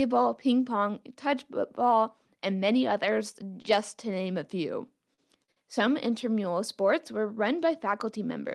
ping pong, touch football, and many others, just to name a few. Some intramural sports were run by faculty members,